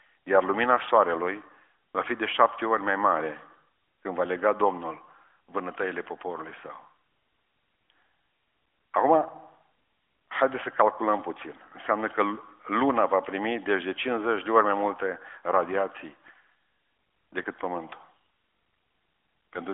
iar lumina soarelui va fi de șapte ori mai mare când va lega Domnul vânătăile poporului său. Acum, haideți să calculăm puțin. Înseamnă că luna va primi deci de 50 de ori mai multe radiații decât Pământul. Pentru